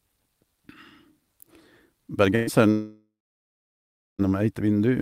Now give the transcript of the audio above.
Bergenseren gjennom eit vindu